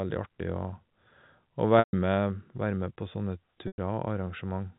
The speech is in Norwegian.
veldig artig å å vær med være med på sånne turer og arrangement.